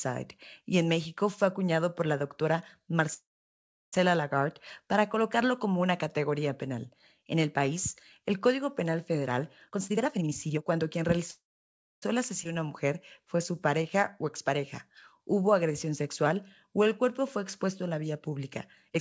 y en México fue acuñado por la doctora Marcela Lagarde para colocarlo como una categoría penal. En el país, el Código Penal Federal considera feminicidio cuando quien realizó el asesinato de una mujer fue su pareja o expareja, hubo agresión sexual o el cuerpo fue expuesto en la vía pública,